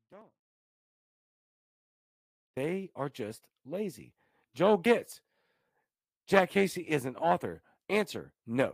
They are just lazy. Joel Gibbs. Jack Casey is an author. Answer no.